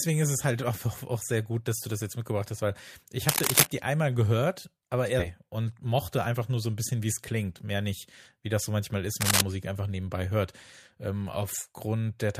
Deswegen ist es halt auch, auch sehr gut, dass du das jetzt mitgebracht hast, weil ich habe ich hab die einmal gehört, aber eher und mochte einfach nur so ein bisschen, wie es klingt. Mehr nicht, wie das so manchmal ist, wenn man Musik einfach nebenbei hört. Ähm, aufgrund der